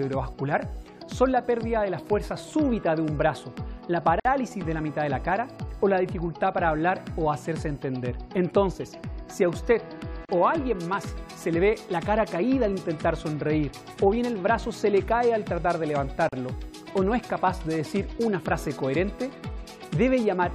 cerebrovascular son la pérdida de la fuerza súbita de un brazo, la parálisis de la mitad de la cara o la dificultad para hablar o hacerse entender. Entonces, si a usted o a alguien más se le ve la cara caída al intentar sonreír, o bien el brazo se le cae al tratar de levantarlo, o no es capaz de decir una frase coherente, debe llamar